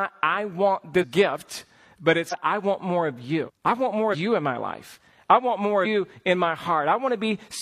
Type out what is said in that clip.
I want gift, but it's I want more of you. I want more you in my life. I want more you in my heart. I want to be